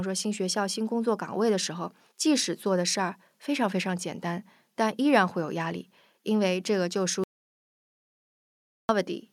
说新学校、新工作岗位的时候，即使做的事儿非常非常简单，但依然会有压力，因为这个就属novelty